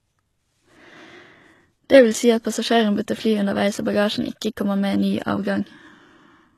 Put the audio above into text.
Det vil si at passasjeren bytter fly underveis og bagasjen ikke kommer med ny avgang.